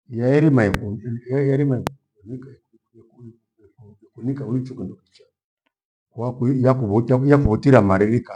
yairima iku- ili- eria herima enika ikwi- kwikwi kuyo na mbepogho kunika wia kindo kicha. Kwakukwii yakuvoata yafutira mareriaka